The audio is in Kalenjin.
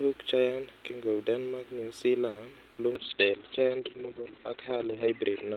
Hook Giant, King of Denmark, New Zealand, Bloomsdale, Giant Noble ak Early Hybrid No.